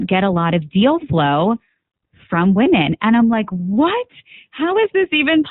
get a lot of deal flow from women. And I'm like, what? How is this even